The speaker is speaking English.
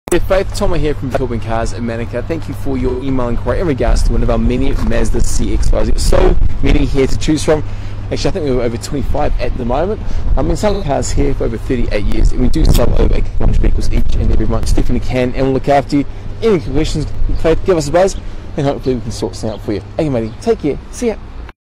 Faith Tomer here from Tobin Cars America. Thank you for your email inquiry in regards to one of our many Mazda CX-5s. We've got so many here to choose from. Actually, I think we have over 25 at the moment. I've um, been selling cars here for over 38 years, and we do sell over a couple hundred vehicles each and every month. Definitely can, and we'll look after you. Any questions, Faith, give us a buzz, and hopefully we can sort something out for you. Okay, matey, take care. See ya.